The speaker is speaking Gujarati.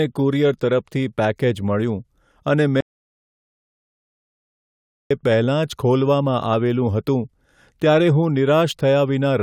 કુરિયર તરફથી પેકેજ મળ્યું અને મેં તે પહેલાં જ ખોલવામાં આવેલું હતું ત્યારે હું નિરાશ થયા વિના